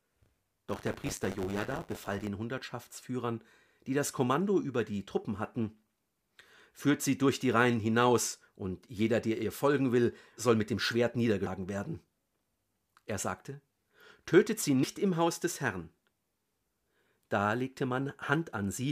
Doch der Priester Jojada befahl den Hundertschaftsführern, die das Kommando über die Truppen hatten, Führt sie durch die Reihen hinaus, und jeder, der ihr folgen will, soll mit dem Schwert niedergeschlagen werden. Er sagte, Tötet sie nicht im Haus des Herrn. Da legte man Hand an sie,